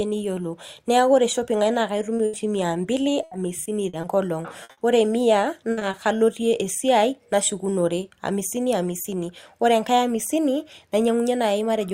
niyiolo. Neeku ore shopping ai na kaitumia oshi mia mbili hamsini tenkolong. Ore mia, naa kaloitie esiai, nashukunore. Amisini amisini. Ore enkae amisini, nainyang'unye nai matejo